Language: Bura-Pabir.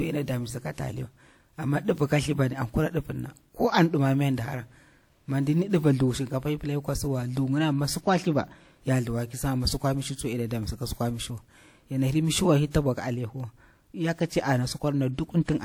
yaɗena damititsi ka taliya wa, amma nɗiva ka thliva ni, an kura ndivirna, ko an dumame anti ndi hara, mi nɗi ni diva thu shinkafa ipila ya kwaswa thu yini mi sukwa thliva ya thuwa ki sima amma sikwa mishi tsuwa yaɗena damititsi ka su kwa mishi wa ya na hir mishiwa yana hir tabwa ka aleyeho wa, iyakaci ana sukwarna dukun tin